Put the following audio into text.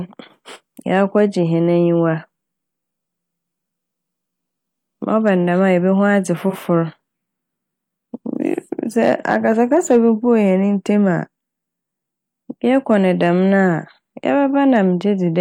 yɛakɔgye hɛn enyiwa. Ɔba ne dɛm a yebohu adze fofor, sɛ akasakasa bi mpo wɔ hɛn ntamu yɛkɔ ne dɛm na a yɛbɛba na megye dzi